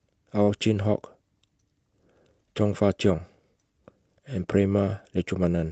Ow Chin Hock Chong Fah Cheong and Prema Letchumanan